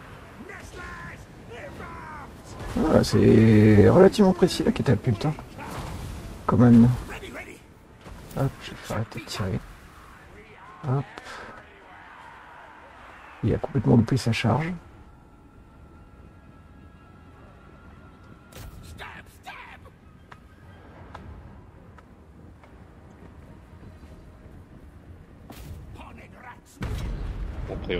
Ah, c'est relativement précis la catapulte. putain. Quand Hop, je vais arrêter de tirer. Hop. Il a complètement loupé sa charge.